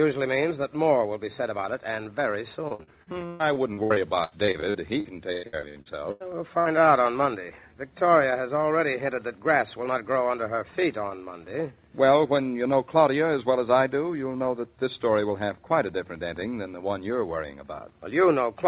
usually means that more will be said about it, and very soon. Hmm, I wouldn't worry about David. He can take care of himself. we'll find out on Monday. Victoria has already hinted that grass will not grow under her feet on Monday. Well, when you know Claudia as well as I do, you'll know that this story will have quite a different ending than the one you're worrying about. Well, you know